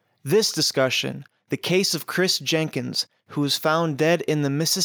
This discussion, the case of Chris Jenkins, who was found dead in the Mississippi